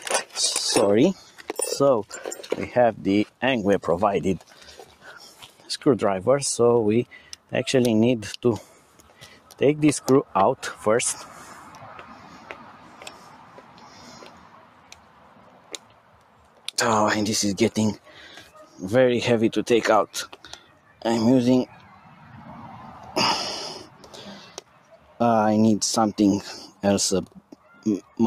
sorry so we have the Engwe provided screwdriver so we actually need to take this screw out first oh and this is getting very heavy to take out I'm using I need something else a